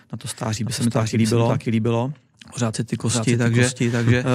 Na to stáří by se mi to taky líbilo pořád si ty kosti, takže